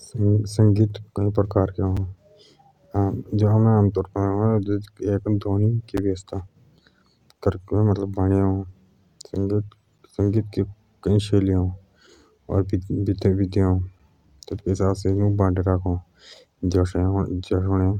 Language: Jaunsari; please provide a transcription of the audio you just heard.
संगीत कही प्रकार के अ जो हमें आम तौर र एच ध्वनि अ संगीत के बहुती शैली अ जो थेथोके हिसाब से एठोक बाटे रखो जैसे